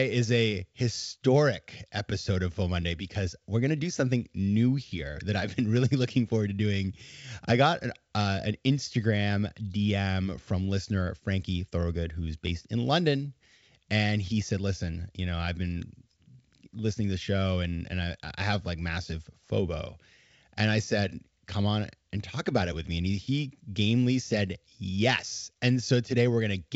is a historic episode of FOMO Monday because we're going to do something new here that I've been really looking forward to doing. I got an, uh, an Instagram DM from listener Frankie Thorogood, who's based in London. And he said, Listen, you know, I've been listening to the show and, and I, I have like massive FOBO. And I said, come on and talk about it with me. And he, he gamely said yes. And so today we're going to